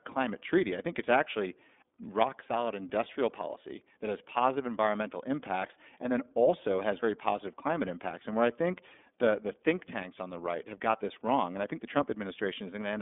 climate treaty. I think it's actually rock solid industrial policy that has positive environmental impacts and then also has very positive climate impacts. And where I think the the think tanks on the right have got this wrong, and I think the Trump administration is going to end